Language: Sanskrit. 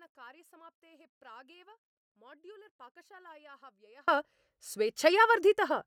कार्यसमाप्तेः प्रागेव माड्युलर्पाकशालायाः व्ययः स्वेच्छया वर्धितः